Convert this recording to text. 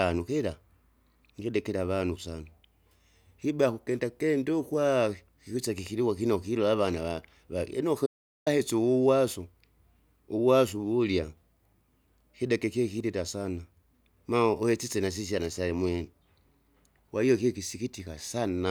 vanu kira, ikidekira avanu sana, kibea kukendakenda ukwa, kikwisa kikiliwa kinikire avana va- vainokwe ungahesa uwasu, uwasu wurya, kideke iki kideta sana, ma uhesise nasisya syale mwe. Kwahiyo ikikisikitika sanna